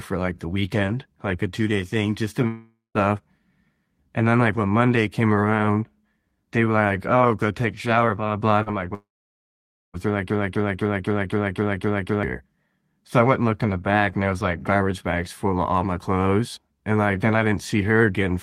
for like the weekend, like a two day thing just to stuff. And then like when Monday came around, they were like, Oh, go take a shower, blah blah blah and I'm like, Well, They're like, earlier. So I went and looked in the back, and there was like garbage bags full of all my clothes. And like then I didn't see her again